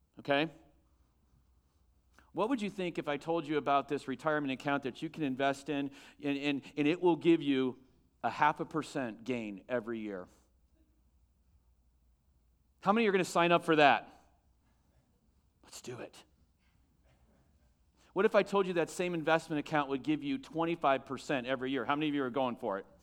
Okay? What would you think if I told you about this retirement account that you can invest in and, and, and it will give you a half a percent gain every year? How many are going to sign up for that? Let's do it. What if I told you that same investment account would give you 25% every year? How many of you are going for it?